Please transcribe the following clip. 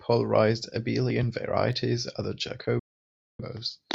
polarized abelian varieties are the Jacobians curves.